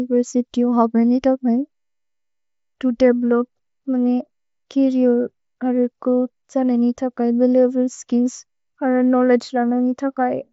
University ओ हबेने थकय्। तो देवेलोप्, मने चरीर् हरेर् को जनेने थकय्। भेलिएवेर् स्किल्ल्स् हरेर् क्नोव्लेद्गे लनेने थकय्।